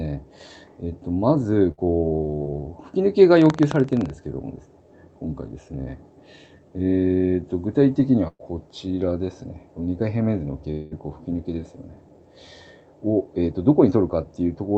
ね、えっと、まずこう吹き抜けが要求されてるんですけどもね、今回ですねえーと、と具体的にはこちらですね。2回平面図におけるこう吹き抜けですよね。を、えーと、とどこに取るかっていうとこ